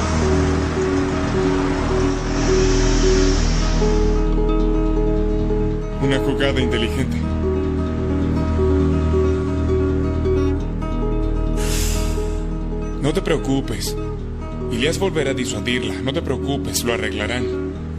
una jugada inteligente. No te preocupes. Ilias volverá a disuadirla. No te preocupes, lo arreglarán.